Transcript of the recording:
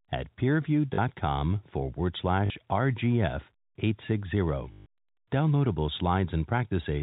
at peerview.com forward slash RGF 860. Downloadable slides and practice aids